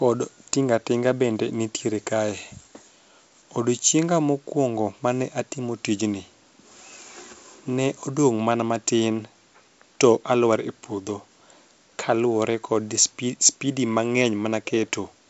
kod tinga tinga bende nitiere kae. Odiechienga mokwongo mane atimo tijni, ne odong' mana matin to alwar e puodho. Kaluwore kod speed, speedy mang'eny mane aketo.